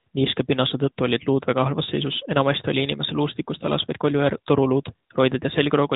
Niiske pinnase tõttu olid luud väga halvas seisus, enamasti oli inimese luustikust alles vaid kolju ja toruluud, roided ja selgroog